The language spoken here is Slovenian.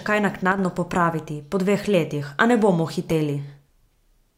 kaj naknadno popraviti, po dveh letih, a ne bomo hiteli.